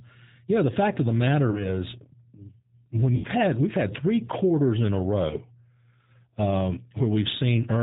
You know, the fact of the matter is, when had, we've had three quarters in a row um, where we've seen